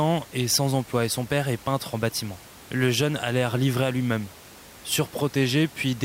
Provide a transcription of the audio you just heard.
est sans emploi et son père est peintre en bâtiment. Le jeune a l'air livré à lui-même surprotégé puis